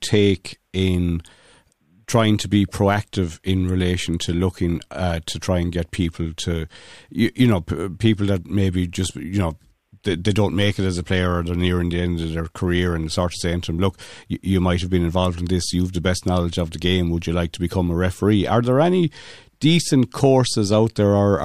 take in? trying to be proactive in relation to looking uh, to try and get people to, you, you know, p- people that maybe just, you know, they, they don't make it as a player or they're nearing the end of their career and sort of saying to them, look, you, you might have been involved in this, you've the best knowledge of the game, would you like to become a referee? Are there any decent courses out there? Are,